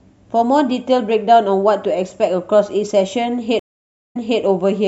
for more detailed breakdown of what to expect across each session head over here